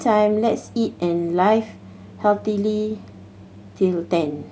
meantime let's eat and live healthily till then